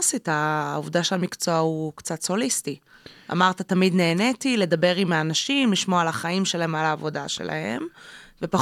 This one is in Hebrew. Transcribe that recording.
העובדה שהמקצוע הוא קצת סוליסטי. אמרת, תמיד נהניתי לדבר עם האנשים, לשמוע על החיים שלהם, על העבודה שלהם,